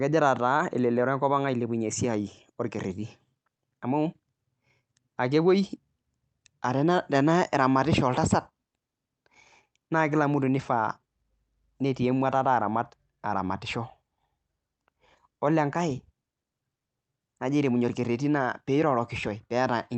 Kegira taa elelero enkopang ailepunyie esiai orkereti amu kepoi ,aa teneramatisho oltasat, naa kifaa naa ore kila mtu netii emuatata aramatisho. Yiolo enkae pee epuoi ailepunyie orkereti naa pirorokishoi neeta